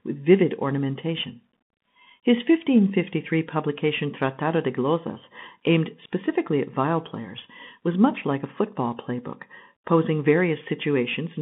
with vivid ornamentation. His 1553 publication Trattado de Glosas, aimed specifically at viol players, was much like a football playbook, posing various situations and